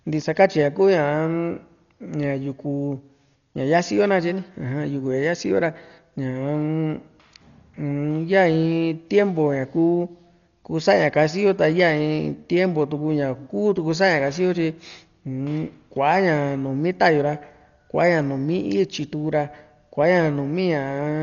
ntisa katyi ñaku ñaa-m ña yuku ña yasiyo na katye aja yuku ña yasii yo ra ñaa-m uu-n yaa iin tiempu ñakuu kusaá kasiyo ta yaa in tiempu tuku ña ii´kutuku sa´ña kasiyi tyi uu-n kuantua numi tayu ra kua´ña numi ítyi tuura ku kusaña kasiyo nta ya in tiempu tuku ñaa inku tuku sa´ña kasiyo tyi uu-n kuaña numi tayuu ra kuaña numi ityi tuura kuaña numii ñaa